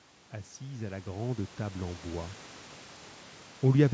assise à la grande table en bois. On lui avait